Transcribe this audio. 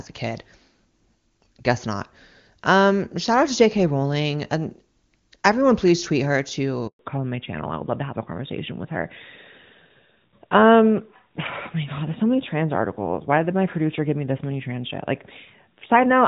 a kid. Guess not. Um, shout out to J.K. Rowling and everyone. Please tweet her to come on my channel. I would love to have a conversation with her. Um, oh my god, there's so many trans articles. Why did my producer give me this many trans shit? Like, Side note,